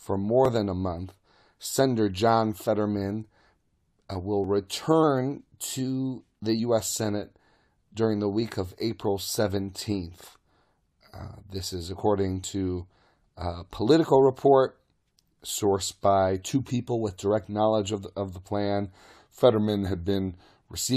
for more than a month, Senator John Fetterman uh, will return to the U.S. Senate during the week of April 17th. Uh, this is according to a Politico report sourced by two people with direct knowledge of the, of the plan. Fetterman had been receiving